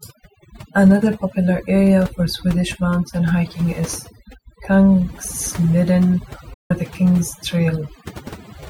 Another popular area for Swedish mountain hiking is Kungsleden, "The King's Trail".